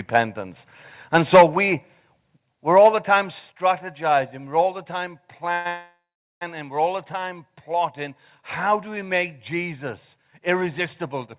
repentance. And so, we, we're all the time strategizing, we're all the time planning, we're all the time plotting. How do we make Jesus irresistible to